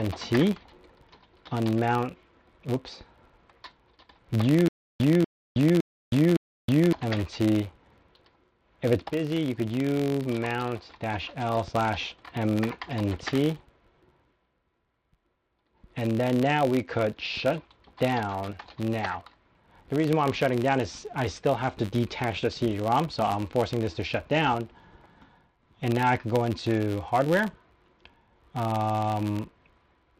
MNT, unmount, oops, you MNT if it's busy, you could u mount dash l slash mnt. And then now we could shut down now. The reason why I'm shutting down is I still have to detach the CD-ROM, so I'm forcing this to shut down. And now I could go into hardware. Um,